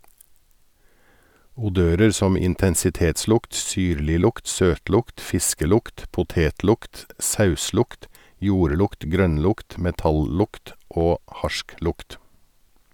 Odører som intensitetslukt, syrliglukt, søtlukt, fiskelukt, potetlukt, sauslukt, jordlukt, grønnlukt, metallukt og harsklukt.